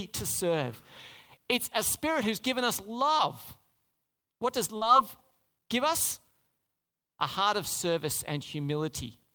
to serve. It's a spirit who's given us love. What does love give us? a heart of service and humility.